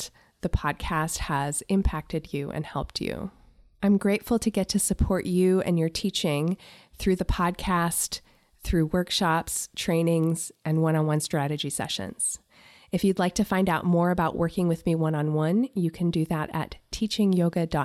the podcast has impacted you and helped you. I'm grateful to get to support you and your teaching through the podcast, through workshops, trainings, and one on one strategy sessions. If you'd like to find out more about working with me one on one, you can do that at teachingyoga.net